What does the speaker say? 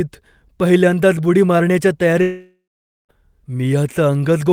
पहिल्यांदाच बुडी मारण्याच्या तयारीत मियाचं अंगच